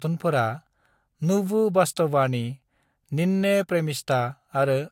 सावथुनफोरा 'नुवु वास्तवानी', 'निन्ने प्रेमिष्ठा' आरो